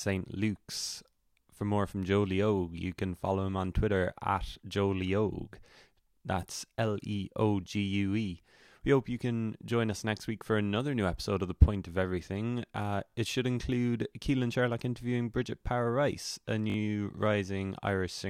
St. Luke's. For more from Joe Leogue, you can follow him on Twitter at Joe Leogue. That's L E O G U E. We hope you can join us next week for another new episode of The Point of Everything. Uh, it should include Caoilian Sherlock interviewing Bridget Power Rice, a new rising Irish singer